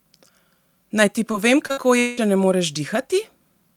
Naj ti povem, kako je, če ne moreš dihati?